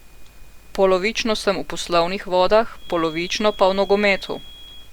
Polovično sem v poslovnih vodah, polovično pa v nogometu.